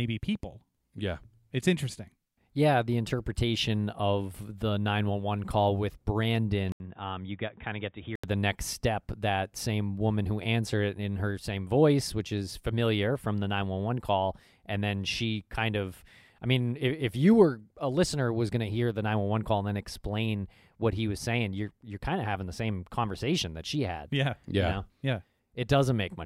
maybe people. Yeah. It's interesting. Yeah, the interpretation of the 911 call with Brandon, um, you get kind of get to hear the next step that same woman who answered it in her same voice, which is familiar from the 911 call, and then she kind of, I mean, if, if you were a listener was going to hear the 911 call and then explain what he was saying, you're you're kind of having the same conversation that she had. Yeah, yeah, you know? yeah. It doesn't make much